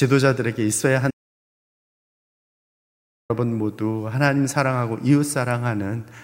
지도자들에게 있어야 여러분 모두 하나님 사랑하고 이웃 사랑하는